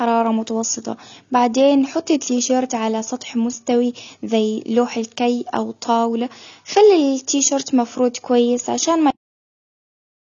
حرارة متوسطة، بعدين حطي على سطح مستوي زي لوح الكي ،أو الطاولة، خلي الهوت التيشرت كويس عشان ما